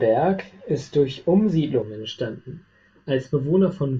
ist durch Umsiedelung entstanden, als Bewohner von